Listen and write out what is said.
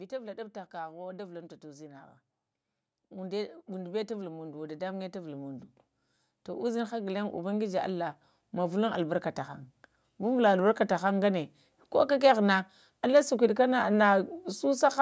vita valuba to kəvuni ta vuluntə to uzinha kəhə undo bawo tuvulŋ mundoyo dədəmuŋ m tavaluŋ mondu, to uzə inhə ghulaŋe allah mən vulun albarka takəŋn vunvula arbə təhən ko kəkəghza nə ələ sakudikənə nə susahag